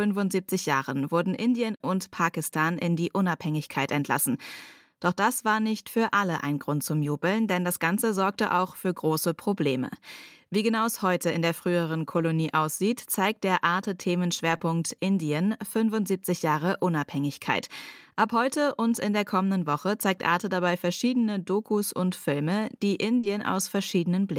75 Jahren wurden Indien und Pakistan in die Unabhängigkeit entlassen. Doch das war nicht für alle ein Grund zum Jubeln, denn das Ganze sorgte auch für große Probleme. Wie genau es heute in der früheren Kolonie aussieht, zeigt der Arte-Themenschwerpunkt Indien 75 Jahre Unabhängigkeit. Ab heute und in der kommenden Woche zeigt Arte dabei verschiedene Dokus und Filme, die Indien aus verschiedenen